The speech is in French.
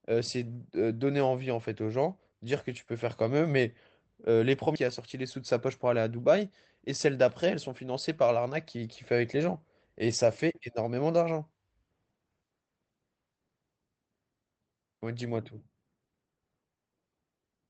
euh, c'est euh, donner envie en fait aux gens, dire que tu peux faire comme eux, mais euh, les premières qui a sorti les sous de sa poche pour aller à Dubaï, et celles d'après, elles sont financées par l'arnaque qu'il qui fait avec les gens. Et ça fait énormément d'argent. Ouais, dis-moi tout.